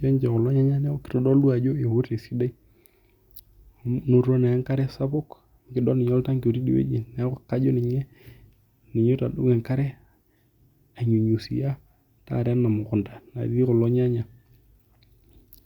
kulo nyanya neeku kitodolu ajo eoto esidai enotito naa enkare sidia kidol ninye oltanki looti idieweji naaku kajo ninye oitadou enkare ai nyunyzia taata ena mukunta naati kulo nyanya.